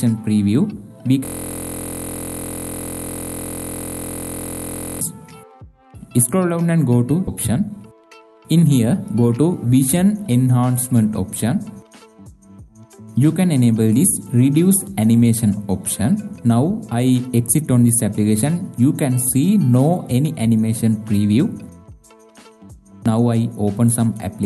preview. We can Scroll down and go to option. In here, go to vision enhancement option you can enable this reduce animation option now i exit on this application you can see no any animation preview now i open some